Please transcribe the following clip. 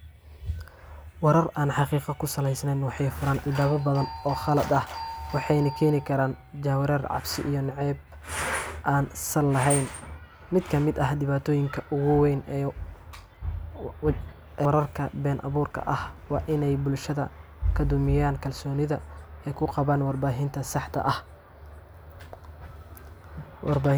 Warar aan xaqiiqo ku salaysnayn waxay furaan albaabyo badan oo khalad ah, waxayna keeni karaan jahwareer, cabsi iyo nacayb aan sal lahayn. Mid ka mid ah dhibaatooyinka ugu weyn ee wararka been abuurka ah waa in ay bulshada ka dhumiyaan kalsoonida ay ku qabaan warbaahinta saxda